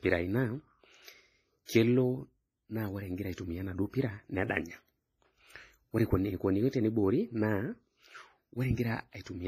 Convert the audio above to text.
impirai naa kelo naa ore ogira aitumia enaduo pira nedanya. Ore eneikuni pee eibukoriii naa ore igira aitumia